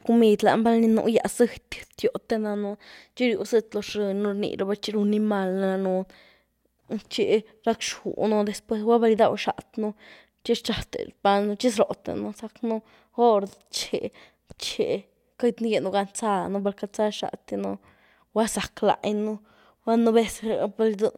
comid, lanii vali nugyas zëty, rtio teni danunuchi riu zëty lo zhrëny un rnirava chi run ni mal danun, chi racxunu después gula val gydaw xatnu, chi rac xpanznu, xi zroó’tenu, zac nu gord xi, xi quëity nu gyen nu gan zanu, val quëity zaá xate’nu gula zac lany nuu, gula nu’ vez